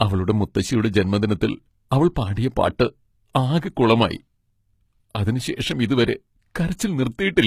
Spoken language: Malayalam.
അവളുടെ മുത്തശ്ശിയുടെ ജന്മദിനത്തിൽ അവൾ പാടിയ പാട്ട് ആകെ കുളമായി, അതിനുശേഷം ഇതുവരെ കരച്ചിൽ നിർത്തിയിട്ടില്ല.